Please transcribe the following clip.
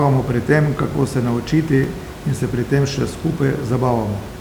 pri tem, kako se naučiti, in se pri tem še skupaj zabavamo.